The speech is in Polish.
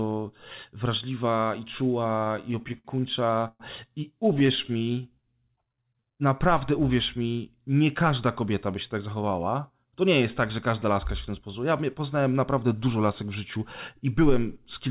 wrażliwa i czuła i opiekuńcza. I uwierz mi, naprawdę uwierz mi, nie każda kobieta by się tak zachowała. To nie jest tak, że każda laska się w ten sposób. Ja poznałem naprawdę dużo lasek w życiu i byłem z